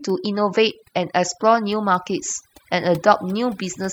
to innovate and explore new markets and adopt new business